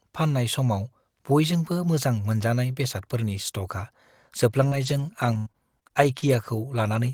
फान्नाय समाव बयजोंबो मोजां मोनजानाय बेसादफोरनि स्ट'कआ जोबलांनायजों आं आइकियाखौ लानानै